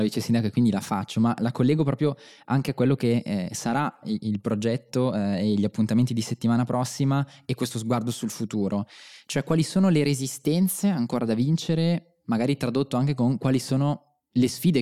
vice sindaca, quindi la faccio, ma la collego proprio anche a quello che eh, sarà il, il progetto eh, e gli appuntamenti di settimana prossima e questo sguardo sul futuro. Cioè quali sono le resistenze ancora da vincere, magari tradotto anche con quali sono le sfide